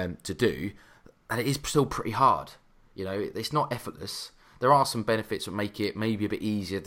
um, to do, and it is still pretty hard. You know, it's not effortless. There are some benefits that make it maybe a bit easier